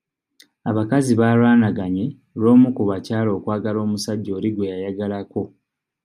Abakazi baalwanaganye lw'omu ku bakyala okwagala omusajja oli gwe yayagala ko.